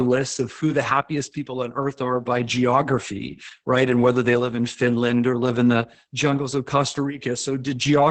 lists of who the happiest people on earth are by geography, right? And whether they live in Finland or live in the jungles of Costa Rica. So did